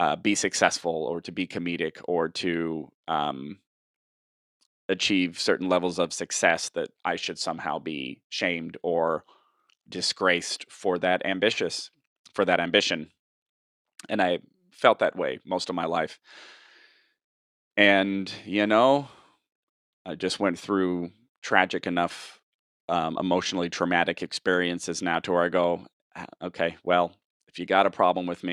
uh, be successful or to be comedic or to um, achieve certain levels of success that I should somehow be shamed or disgraced for that ambitious for that ambition and I felt that way most of my life and you know I just went through tragic enough um, emotionally traumatic experiences now to where I go, ah, okay, well, if you got a problem with